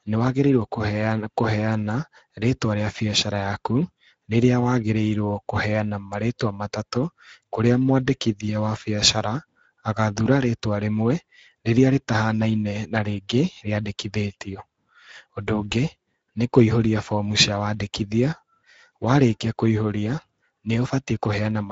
nĩ wagĩrĩirwo kũheana rĩtwa rĩa biacara yaku, rĩrĩa wagĩrĩirwo kũheana marĩtwa matatũ, kũrĩa mwandĩkithia wa biacara agathura rĩtwa rĩmwe rĩrĩa rĩtahianaine na rĩtwa rĩrĩa rĩngĩ rĩandĩkithĩtio. Ũndũ ũngĩ nĩ kũihũria bomu cia wandĩkithia, warĩkĩa kũihũrĩa, nĩ ũbatiĩ kũheana